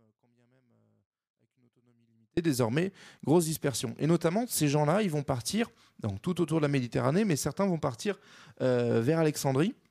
désormais, grosse dispersion. Et notamment, ces gens-là, ils vont partir donc, tout autour de la Méditerranée, mais certains vont partir vers Alexandrie